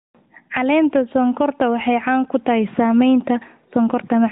Caleenta sonkorta waxay caan ku tahay samaynta sonkorta